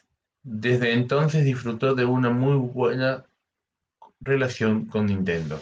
Desde entonces disfrutó de una muy buena relación con Nintendo.